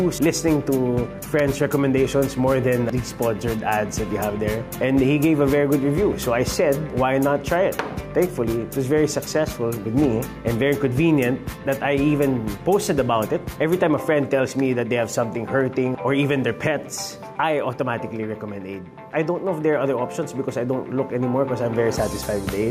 choose listening to friends' recommendations more than the sponsored ads that you have there. And he gave a very good review. So I said, why not try it? Thankfully, it was very successful with me and very convenient that I even posted about it. Every time a friend tells me that they have something hurting or even their pets, I automatically recommend AIDE. I don't know if there are other options because I don't look anymore because I'm very satisfied with AIDE.